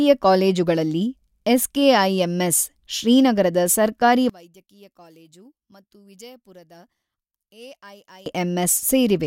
ಕಾಲೇಜುಗಳಲ್ಲಿ ಎಸ್‌ಕೆಐಎಂಎಸ್, ಶ್ರೀನಗರದ ಸರ್ಕಾರಿ ವೈದ್ಯಕೀಯ ಕಾಲೇಜು ಮತ್ತು ವಿಜಯಪುರದ ಏಐಐಎಂಎಸ್ ಸೇರಿವೆ.